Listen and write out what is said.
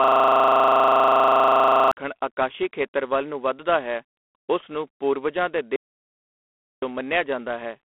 ਦੱਖਣ ਆਕਾਸ਼ੀ ਖੇਤਰ ਵੱਲ ਨੂੰ ਵੱਧਦਾ ਹੈ, ਉਸ ਨੂੰ ਪੂਰਵਜਾਂ ਦੇ ਦਿਨ ਮੰਨਿਆ ਜਾਂਦਾ ਹੈ।